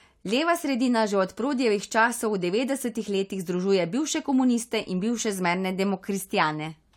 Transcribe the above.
Leva sredina že od Prodijevih časov v devetdesetih letih združuje bivše komuniste in bivše zmerne demokristjane.